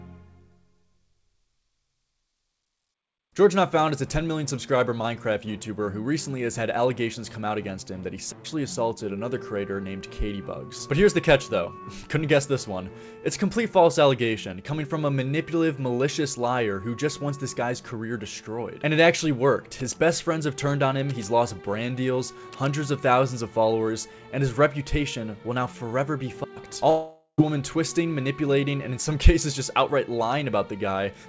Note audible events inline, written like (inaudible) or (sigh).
George Not Found is a 10 million subscriber Minecraft YouTuber who recently has had allegations come out against him that he sexually assaulted another creator named Caitibugzz. But here's the catch though, (laughs) couldn't guess this one. It's a complete false allegation, coming from a manipulative, malicious liar who just wants this guy's career destroyed. And it actually worked. His best friends have turned on him, he's lost brand deals, hundreds of thousands of followers, and his reputation will now forever be fucked. All woman twisting, manipulating, and in some (laughs) cases just outright lying about the guy